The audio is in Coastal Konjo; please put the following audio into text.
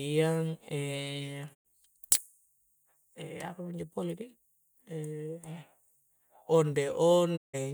kemudian e' e' apa injo' pole di e' onde-onde